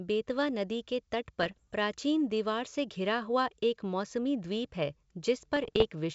बेतवा नदी के तट पर प्राचीन दीवार से घिरा हुआ एक मौसमी द्वीप है जिस पर एक